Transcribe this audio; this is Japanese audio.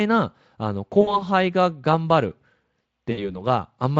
いなあの後輩が頑張るってがあんま